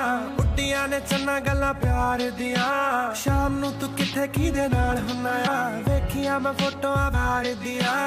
ਉੱਡੀਆਂ ਨੇ ਚੰਨਾ ਗੱਲਾਂ ਪਿਆਰ ਦਿਆਂ ਸ਼ਾਮ ਨੂੰ ਤੂੰ ਕਿੱਥੇ ਕਿਹਦੇ ਨਾਲ ਹੁੰਨਾ ਆ ਵੇਖੀਆਂ ਮੈਂ ਫੋਟੋਆਂ ਵੇਕਾਰ ਦਿਆਂ